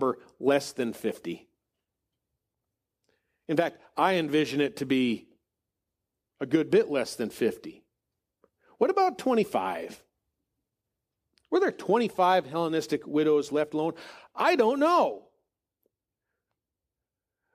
less than 50. In fact, I envision it to be a good bit less than 50. What about 25? Were there 25 Hellenistic widows left alone? I don't know.